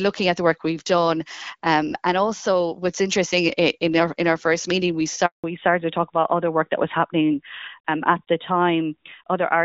looking at the work we've done. Um, and also, what's interesting in our in our first meeting, we start we started to talk about other work that was happening um, at the time, other